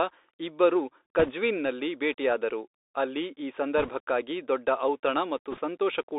ಇಬ್ಬರೂ ಕಜ್ವೀನ್ನಲ್ಲಿ ಭೇಟಿಯಾದರು, ಅಲ್ಲಿ ಈ ಸಂದರ್ಭಕ್ಕಾಗಿ ದೊಡ್ಡ ಔತಣ ಮತ್ತು ಸಂತೋಷ